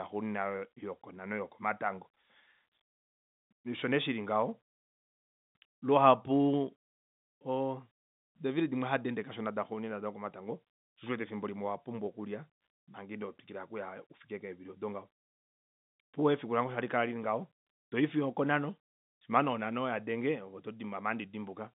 yaxuuninwa oyo yonhano yokomatango osho nee shili ngaho luhapu eefili dimwe hadeende kashona dokomatango shoosho nee uwete efimbo limwe owapumbwa okulya manga ino twikila ufike keevili odo ngaho opuwo efiku lange osho halikala lilingaho toyi fiyo okonhano shima nee onhano shima nee onanho yadenge ove otodi ame ohadi dimbuka